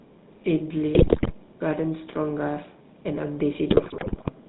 Idili Garden Stroganoff and Agedashi Dofu